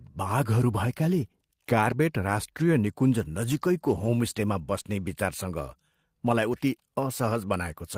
बाघहरू भएकाले कार्बेट राष्ट्रिय निकुञ्ज नजिकैको होमस्टेमा बस्ने विचारसँग मलाई उति असहज बनाएको